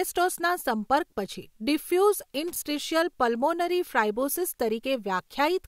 એસ્બેસ્ટોસના સંપર્ક પછી diffuse interstitial pulmonary fibrosis તરીકે વ્યાખ્યાયિત